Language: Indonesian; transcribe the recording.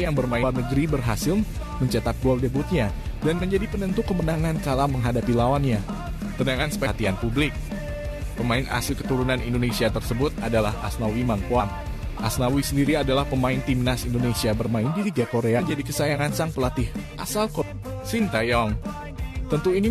yang bermain luar negeri berhasil mencetak gol debutnya dan menjadi penentu kemenangan kala menghadapi lawannya. Tendangan perhatian publik. Pemain asli keturunan Indonesia tersebut adalah Asnawi Mangkualam. Asnawi sendiri adalah pemain timnas Indonesia bermain di Liga Korea menjadi kesayangan sang pelatih asal Korea Shin Taeyong. Tentu ini